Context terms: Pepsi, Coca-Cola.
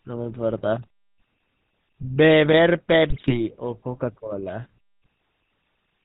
no me importa. ¿Beber Pepsi o Coca-Cola?